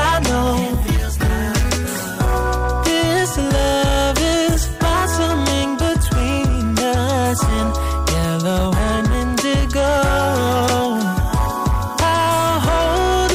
I know. this love is blossoming between us in yellow and indigo.